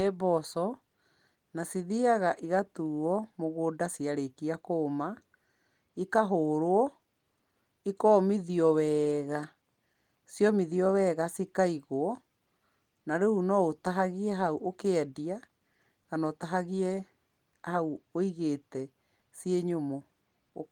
nĩ mboco na cithiaga cigatuo mçũgũnda ciarĩkia kũma ikahũrwo ikomithio wega, ciomithio wega cikaigwo na rĩu no ũtahagie hau ũkendia. Kana ũtahagie hau wĩigĩte ciĩ nyũmũ